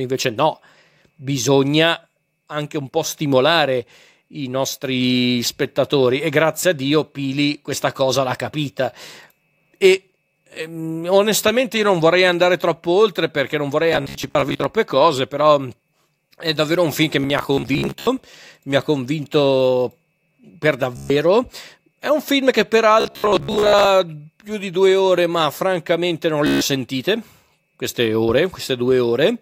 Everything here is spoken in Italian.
invece no, bisogna anche un po' stimolare i nostri spettatori e grazie a Dio Pili questa cosa l'ha capita. E ehm, onestamente io non vorrei andare troppo oltre perché non vorrei anticiparvi troppe cose, però è davvero un film che mi ha convinto, mi ha convinto per davvero. È un film che peraltro dura più di due ore, ma francamente non le sentite queste ore, queste due ore,